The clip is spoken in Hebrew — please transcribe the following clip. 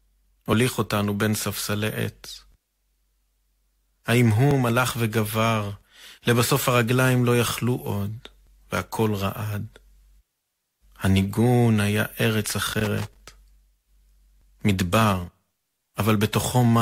הוליך אותנו בין ספסלי עץ. ההמהום הלך וגבר, לבסוף הרגליים לא יכלו עוד, והכל רעד. הניגון היה ארץ אחרת. מדבר, אבל בתוכו